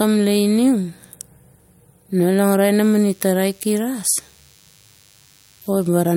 turai ki rash. Ep baran